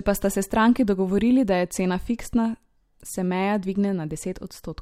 pa sta se stranki dogovorili, da je cena fiksna, se meja dvigne na deset odstotkov.